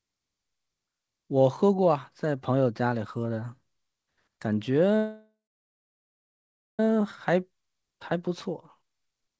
我喝过啊，在朋友家里喝的，感觉还还不错。